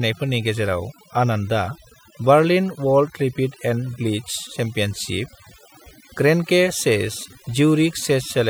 बादायनायफोरनि गेजेराव, आनंदआ Berlin world rapid and blitz championship, Grenke chess, Zurich chess